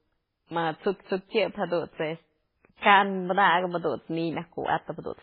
ma t'suksukyëp jadunt's este kan padakëp jadunt's ni'iy myaj kuwa'atëp jadunt's